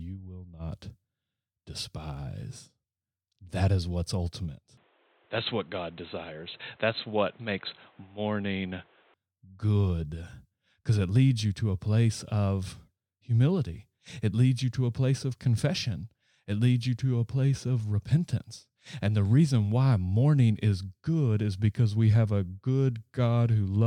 you will not despise. That is what's ultimate. That's what God desires. That's what makes mourning good because it leads you to a place of humility. It leads you to a place of confession. It leads you to a place of repentance. And the reason why mourning is good is because we have a good God who